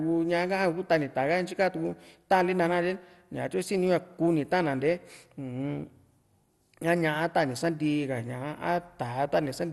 tuku ñá´a ka a ni kutani tá´a ka ntyi ká tuku taán li nakatye niñaa tyu siniñu´a kuni ta´a ná ntee uu-m a ñá´a tani santii ka ña´a a tá´a tani santii